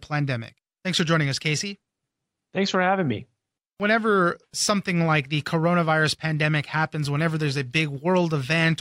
pandemic. Thanks for joining us, Casey. Thanks for having me. Whenever something like the coronavirus pandemic happens, whenever there's a big world event